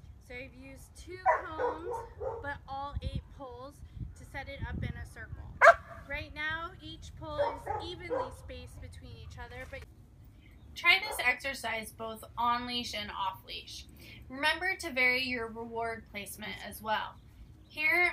So I've used two cones, but all eight poles to set it up in a circle. Right now, each pole is evenly spaced between each other, but try this exercise both on leash and off leash. Remember to vary your reward placement as well. Here